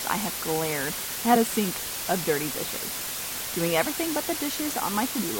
I have glared had a sink of dirty dishes, doing everything but the dishes on my to do